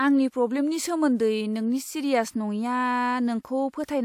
आंनि प्रब्लेमनि सोमोनदै नोंनि सिरियास नङिया नोंखौ फोथाय